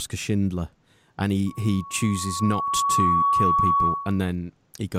Oscar Schindler, and he he chooses not to kill people, and then he goes